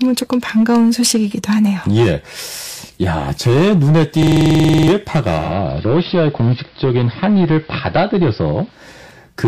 보면 조금 반가운 소식이기도 하네요. 예. 야, 제 눈에 띄는 유에파가 러시아의 공식적인 항의를 받아들여서 그